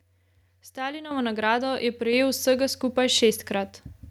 Stalinovo nagrado je prejel vsega skupaj šestkrat.